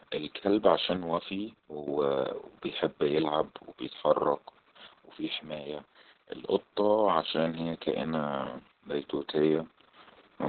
عشان وفي وبيحب يلعب وبيتحرك وفي حماية الأطة عشان هي كائنة بيتوتية